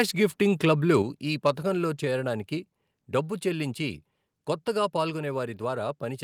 gifting క్లబ్లు ఈ పథకంలో చేరడానికి డబ్బు చెల్లించి కొత్తగా పాల్గొనేవారి ద్వారా పని